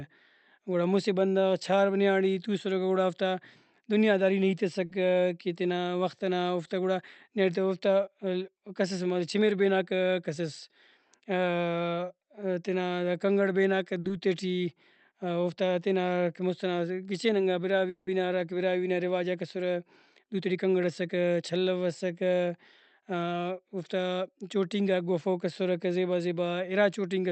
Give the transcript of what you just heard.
گڑا مُسہ بندغ چھار نیاڑی توسرہ گڑا اوفتا دنیا داری نا ہیت اسکہ کہ تینا وخت ئنا اوفتا گڑا نیاڑی تا اوفتا کسس مگہ چِمر بیناکہ کسس تینا دا کنگڑ بیناکہ دوتے ٹی اوفتا تینا ہراکہ مُست ئنا گچین انگا براہوئی نا ہراکہ براہوئی نا رواجاک اسرہ دوتے ٹی کنگڑ اسکہ چلو اسکہ اوفتا چوٹینکا گوفوک اسرکہ زیبا زیبا اِرا چوٹینک